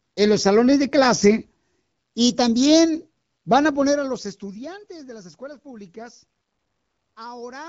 en los salones de clase y también van a poner a los estudiantes de las escuelas públicas a